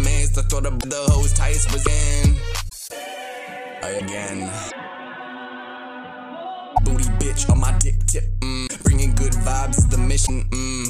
maze. To throw the the hose. Tires risen again. I again. mmm.